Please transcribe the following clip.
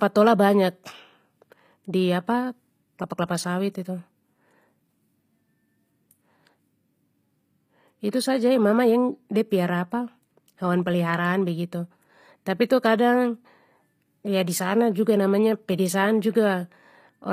patola banyak, di apa klapa klapa sawit itu. Itu saja eh mama yang de piara apa hewan pliharaan begitu, tapi tu kadang ya disana juga namanya pedesaan juga orang